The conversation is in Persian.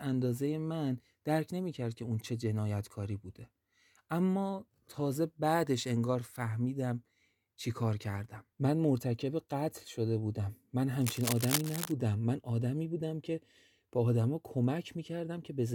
اندازه من درک نمیکرد که اون چه جنایتکاری بوده اما تازه بعدش انگار فهمیدم چی کار کردم من مرتکب قتل شده بودم من همچین آدمی نبودم من آدمی بودم که با آدما کمک میکردم که به